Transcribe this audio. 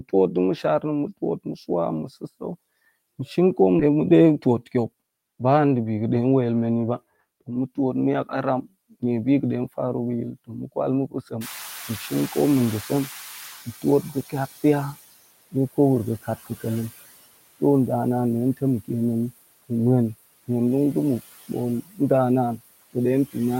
tuot nɗe ma̱shar na̱ ma̱ tuot ma̱ sua ma̱ sa̱ sa̱ ma̱ shin ko ma̱ ɗe ma̱ ɗe yi tuot kiop, ba dibi ga̱ ɗe wel men yi ba, tong ma̱ tuot nyak aram nie bi ga̱ ɗe faru ga̱ yil tong ma̱ kwal ma̱ pa̱sem, ma̱ shin ko ma̱ nɗe sem, ma̱ tuot ga̱ kiak pya ko wuro ga̱ kat ga̱ keleng, so nɗa naan ɗe tong tameke men yi. Mu muar muan tong de ma̱ bo̱o̱l nda naan ga̱ da̱ pit naan